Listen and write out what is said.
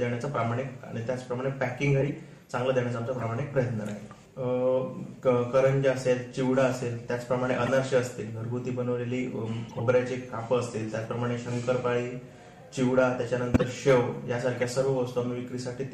देण्याचा प्रामाणिक आणि त्याचप्रमाणे पॅकिंगही चांगलं देण्याचा आमचा प्रामाणिक प्रयत्न राहील करंजा असेल चिवडा असेल त्याचप्रमाणे अनारसे असतील घरगुती बनवलेली खोबऱ्याचे काप असतील त्याचप्रमाणे शंकरपाळी चिवडा त्याच्यानंतर शेव यासारख्या सर्व वस्तू आम्ही विक्रीसाठी